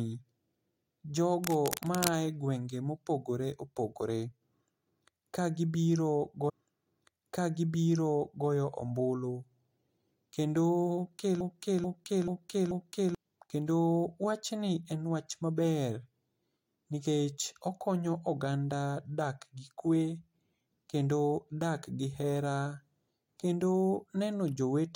jogo maaye gwenge mopogore opogore ka gibiro goyo ombulu kendo kelogi kendo wachni en wach maber nikech okonyo oganda dak gi kwe kendo dak gi hera kendo neno jowetegi